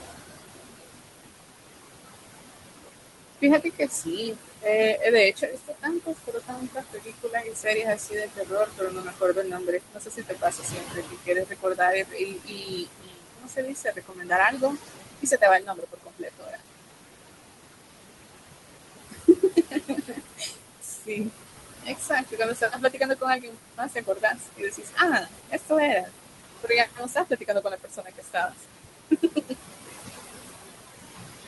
Fíjate que sí, eh, eh, de hecho he visto tantas, pero tantas películas y series así de terror, pero no me acuerdo el nombre. No sé si te pasa siempre que quieres recordar y, re- y, y- y, ¿cómo se dice? Recomendar algo y se te va el nombre por completo, ¿verdad? Sí, exacto. Cuando estás platicando con alguien más te acordás y decís, ah, esto era, pero ya no estás platicando con la persona que estabas.